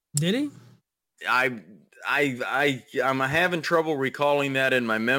Did he? I I I I'm having trouble recalling that in my